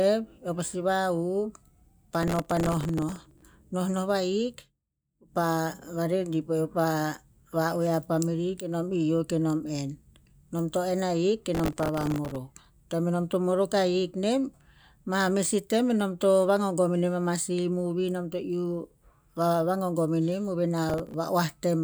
eo pasi va'huv pa no pa nohnoh. Nohnoh vahik, keo pa va redi peo pa va'oeh a family kenom ioh kenom enn. Nom to enn ahik kenom pa vamorok. Tem enom to morok ahik nem, ma meh si tem enom to vagogom inem ama si movie nom to iuh vagagom inem ovena va oah tem